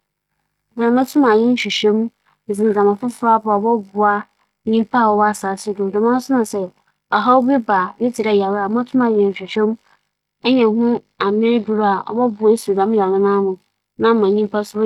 ͻno mpɛn pii no sɛ nyimpa fa a, ͻnye no nya nkitahodzi bi osiandɛ muhun dɛ ͻno ͻyɛ Nyame akyɛdze